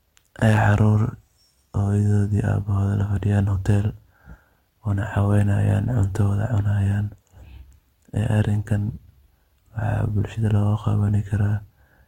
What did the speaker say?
Caruur, hooyidoda, aabahoda lafadhiyaan, hoteel wana caweynayaan cunto wada cunayaan. Arikan waxaa bulshada looga qabani karaa